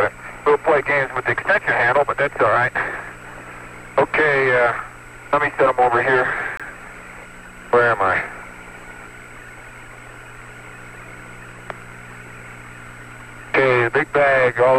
it. We'll play games with the extension handle, but that's all right. Okay, uh, let me set them over here. Where am I? Okay, big bag, all